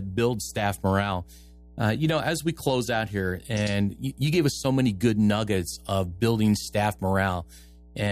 build staff morale. Uh, you know, as we close out here, and you, you gave us so many good nuggets of building staff morale.